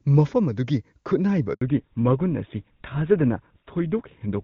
ꯃꯐꯝ ꯑꯗꯨꯒꯤ ꯈꯨꯠꯅꯥꯏꯕ ꯑꯗꯨꯒꯤ ꯃꯒꯨꯟ ꯑꯁꯤ ꯊꯥꯖꯗꯅ ꯊꯣꯏꯗꯣꯛ ꯍꯦꯟꯗꯣꯛꯄ